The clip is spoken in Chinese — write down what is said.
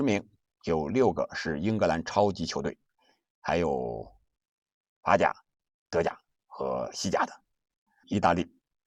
名有六个是英格兰超级球队，还有法甲、德甲和西甲的，意大利